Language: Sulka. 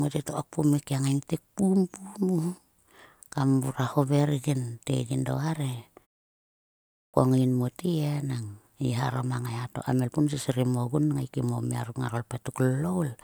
mote to pum ike ngaingtek pum, pum, pum. Kam mrua hover yin te, yin do arhe. kong yin mote, e. Nang yi harom a ngaiha to kam elpun sisrim o gun ngai kim o mia ruk ngaro lpetuk loul.